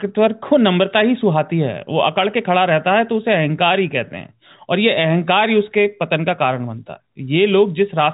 ताकतवर को नम्रता ही सुहाती है वो अकड़ के खड़ा रहता है तो उसे अहंकार ही कहते हैं और ये अहंकार ही उसके पतन का कारण बनता है ये लोग जिस रास्ते